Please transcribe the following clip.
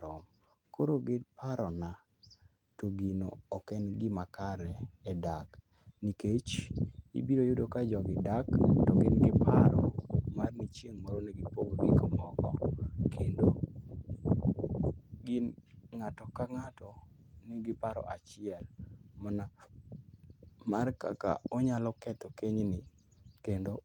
marom. Koro giparo na to gino ok en gima kare e dak. Nikech ibiro yudo ka jogi dak gi paro ni chieng' moro ibiro pogi gik moko. Kendo gin ng'ato ka ng'ato nigi paro achiel mana mar kaka onyalo ketho keny ni kendo